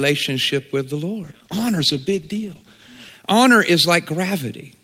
relationship with the Lord. Honor's a big deal. Honor is like gravity.